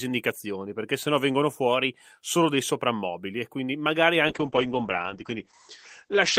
indicazioni, perché sennò vengono fuori solo dei soprammobili e quindi magari anche un po' ingombranti, quindi lasciamo,